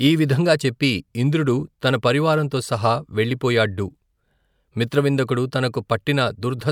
ఈ విధంగా చెప్పి ఇంద్రుడు తన పరివారంతో సహా వెళ్ళిపోయాడ్డు. మిత్రవిందకుడు తనకు పట్టిన ధుర్ధశ